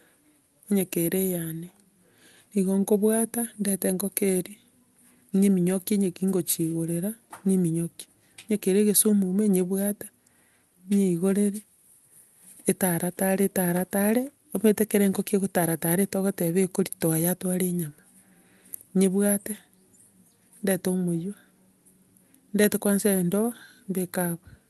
onya kere eyane, nigo kombwata, ndete engoko eria nyeminyokie, nyeiki ngochiigorera, nyeminyokie. Onya kere egesumu ime, nyebwate, nyeigorere, etara tare etara tare omanyete ekero engoko ekotara tara etogoteba ekoritoa yatwara enyama. Nyebwate ndete omoiyo, ndete kwanza endoo, mbeke abwo,